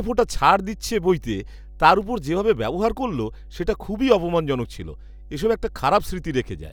ছাড় দিচ্ছে বইতে, তার ওপর যেভাবে ব্যবহার করল সেটা খুবই অপমানজনক ছিল। এসব একটা খারাপ স্মৃতি রেখে যায়।